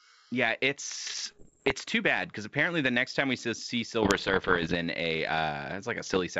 Yeah, it's it's too bad because apparently the next time we see Silver Surfer is in a uh, it's like a silly